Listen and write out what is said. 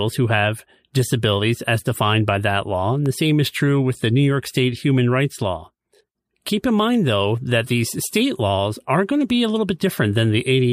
who have disabilities as defined by that law. And the same is true with the New York State Human Rights Law. Keep in mind, though, that these state laws are going to be a little bit different than the